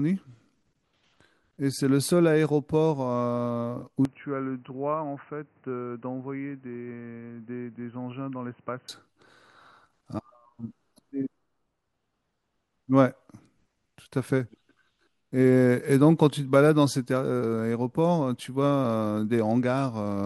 et c'est le seul aéroport euh, où tu as le droit en fait de- d'envoyer des, des- des engins dans l'espace. Ah, et- Ouais, tout à fait. Et, et donc quand tu te balades dans cet aé- euh, aéroport, tu vois euh, des hangars euh,